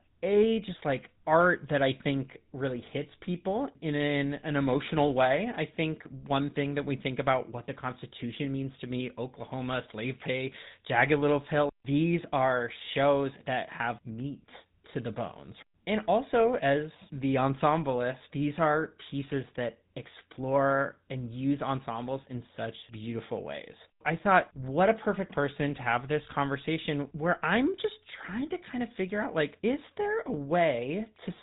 A, just like art that I think really hits people in an, an emotional way. I think one thing that we think about what the Constitution means to me, Oklahoma, Slave Play, jagged little pill, these are shows that have meat to the bones. And also, as the ensemblist, these are pieces that explore and use ensembles in such beautiful ways. I thought, what a perfect person to have this conversation where I'm just trying to kind of figure out like, is there a way to